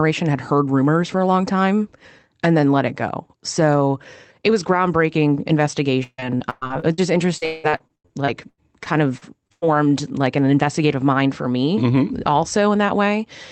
generation had heard rumors for a long time and then let it go. So it was groundbreaking investigation. Uh, it's just interesting because that like kind of formed like an investigative mind for me mm-hmm. also in that way.